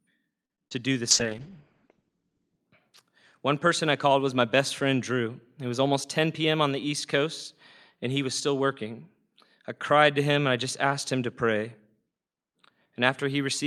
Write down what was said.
to do the same. One person I called was my best friend, Drew. It was almost 10 p.m. on the East Coast, and he was still working. I cried to him and I just asked him to pray. And after he received